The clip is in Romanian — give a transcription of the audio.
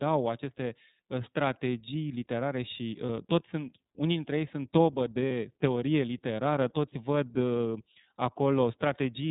aceste ă, strategii literare și ă, toți sunt, unii dintre ei sunt tobă de teorie literară, toți văd ă, acolo strategii